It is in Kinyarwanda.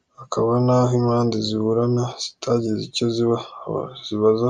Hakaba n’aho impande ziburana zitagize icyo zibaza